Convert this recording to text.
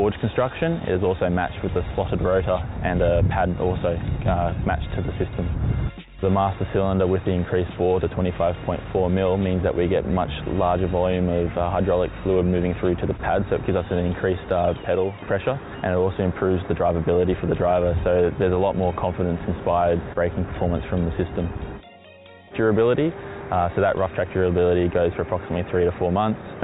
forged construction. It is also matched with a slotted rotor and a pad also uh, matched to the system. The master cylinder with the increased bore to 25.4 mil means that we get much larger volume of uh, hydraulic fluid moving through to the pad, so it gives us an increased uh, pedal pressure, and it also improves the drivability for the driver, so there's a lot more confidence-inspired braking performance from the system. Durability, uh, so that rough track durability goes for approximately three to four months